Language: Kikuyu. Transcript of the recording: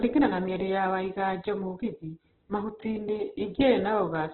Kũringana na miario ya Waiganjomugithi Mahutini ingiari na ugaaciru